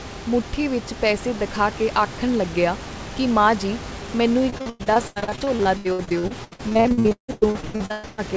ਮੁੱਠੀ ਵਿੱਚ ਪੈਸੇ ਦਿਖਾ ਕੇ ਆਖਣ ਲੱਗਿਆ ਕੀ ਮਾਂ ਜੀ ਮੈਨੂੰ ਇੱਕ ਵੱਡਾ ਸਾਰਾ ਝੋਲਾ ਦਿਓ ਦਿਓ, ਮੈਂ ਮੇਲੇ ਤੋਂ ਚੀਜ਼ਾਂ ਪਾ ਕੇ